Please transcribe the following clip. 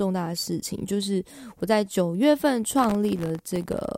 重大的事情，就是我在九月份创立了这个